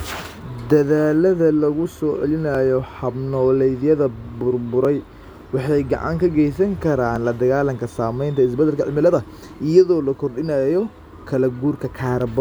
Dadaallada lagu soo celinayo hab-nololeedyada burburay waxay gacan ka geysan karaan la dagaallanka saameynta isbeddelka cimilada iyadoo la kordhinayo kala-guurka kaarboonka.